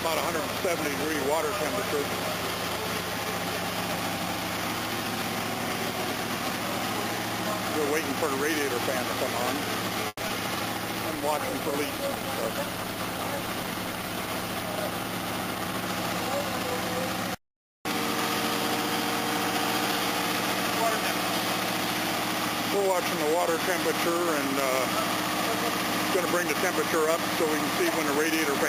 about 170 degree water temperature. We're waiting for the radiator fan to come on. I'm watching for leaks and stuff. We're watching the water temperature and uh, going to bring the temperature up so we can see when the radiator